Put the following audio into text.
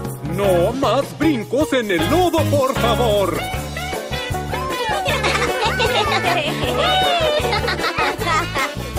No más brincos en el lodo, por favor